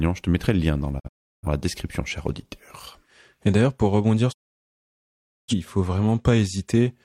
Je te mettrai le lien dans la, dans la description, cher auditeur. Et d'ailleurs, pour rebondir il faut vraiment pas hésiter